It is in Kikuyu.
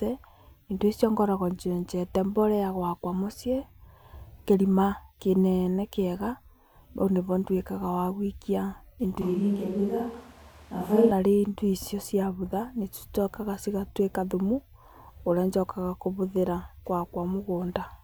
indo icio ngoragwo nyenjete borera gwakwa mũciĩ, kĩrima kĩnene kĩega haũ nĩho nduĩkaga ha gũikia windo iria ingĩbutha na finally indo icio cia butha cicokaga cigatuĩka thumu ũrĩa njokaga kũhũthĩra gwakwa mũgũnda.